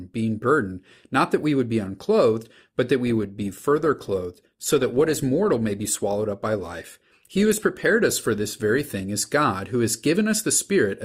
being burdened, not that we would be unclothed, but that we would be further clothed, so that what is mortal may be swallowed up by life. He who has prepared us for this very thing is God, who has given us the Spirit